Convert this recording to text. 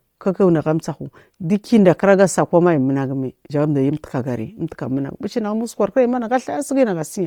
kuku naja amisaka duki inda kura su akirama ayu munagu mai mji ayu untuka gari buchingum ma usukwar kurayima nafu bathuka thaya susuyima ga suya